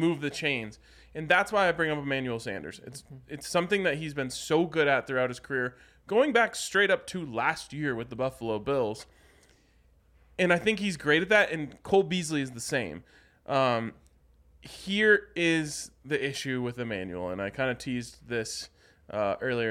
move the chains. And that's why I bring up Emmanuel Sanders. It's it's something that he's been so good at throughout his career, going back straight up to last year with the Buffalo Bills. And I think he's great at that. And Cole Beasley is the same. Um, here is the issue with Emmanuel, and I kind of teased this uh, earlier